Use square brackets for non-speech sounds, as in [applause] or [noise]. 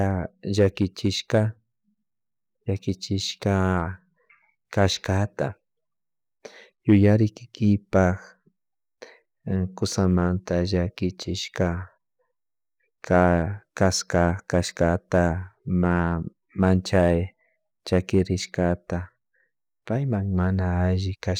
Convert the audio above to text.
llakishka llakishishka kashkata yuyari kikinpak [hesitation] kusamanta llakichika ka kashkata ma manchay chakrishkata payman mana alli